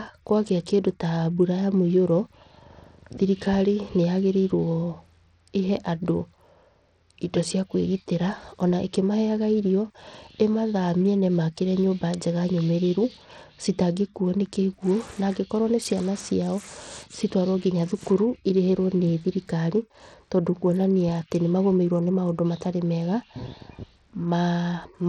kwagĩa kĩndũ ta mbura ya mũiyũro thirikari nĩ yagĩrĩirwo ĩhe andũ indo cia kwĩgitĩra, ona ĩkĩmaheaga irio, ĩmathamie na ĩmakĩre nyũmba njega nyũmĩrĩru citangĩkuo na kĩguũ, na angĩkorwo nĩ ciana ciao citwarwo nginya thukuru irĩhĩrwo nĩ thirikari, tondũ kwonania atĩ nĩ magũmĩirwo nĩ maũndũ matarĩ mega